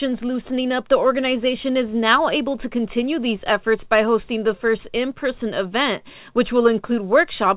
loosening up, the organization is now able to continue these efforts by hosting the first in person event, which will include workshops